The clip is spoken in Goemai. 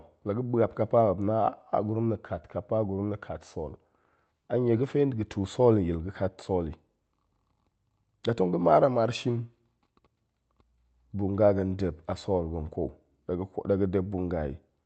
la ga̱ ɓa̱ap ƙapa muop na a gurum na̱ kat ƙapa, gurum na̱ kat sool, a nie ga̱fe ga̱ tuu sool yil, ga̱ kat sool i. la tong ga̱ maar a maar shim, bunga ga̱n dep a sool ga̱ kwo ɗe ga̱ dep bunga